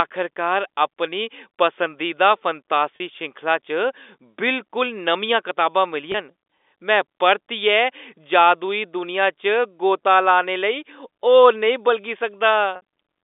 आखरकार अपनी पसंदीदा फंतासी श्रृंखला च बिलकुल नमियां कताब मिलियां न। में परतियै जादुई दुनिया च गोता लाने लेई होर नेईं बलगी सकदा!